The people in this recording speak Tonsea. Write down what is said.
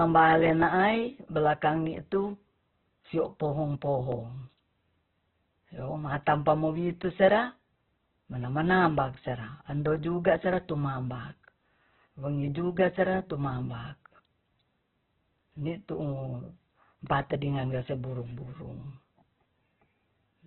bale naai belakangnetu sio pohong-pohong yoma tampa mowitu sera mana-manambak sera ando juga sera tu mambak wengi juga sera tu mambak ni tu pa'tedingan nase burung-burung